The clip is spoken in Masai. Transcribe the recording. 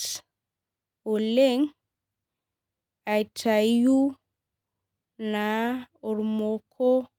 oleng aitau na ormoko